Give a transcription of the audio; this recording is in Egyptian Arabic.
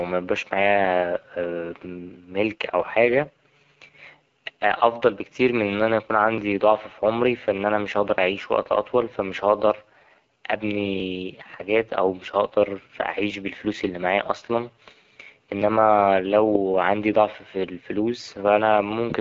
ميبقاش معايا ملك أو حاجة أفضل بكتير من إن أنا يكون عندي ضعف في عمري في إن أنا مش هقدر أعيش وقت أطول فا مش هقدر أبني حاجات أو مش هقدر أعيش بالفلوس اللي معايا أصلا، إنما لو عندي ضعف في الفلوس فا أنا ممكن